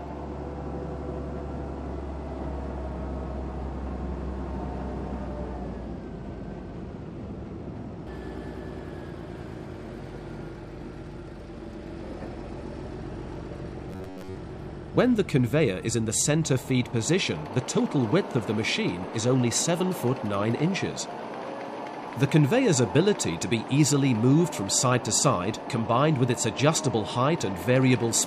When the conveyor is in the center feed position, the total width of the machine is only 7 foot 9 inches. The conveyor's ability to be easily moved from side to side, combined with its adjustable height and variable